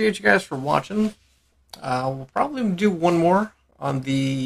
you guys for watching. Uh, we'll probably do one more on the